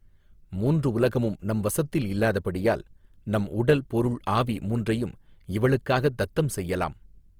மூன்று உலகமும் நம் வசத்தில் இல்லாதபடியால் நம் உடல் பொருள் ஆவி மூன்றையும் இவளுக்காகத் தத்தம் செய்யலாம்.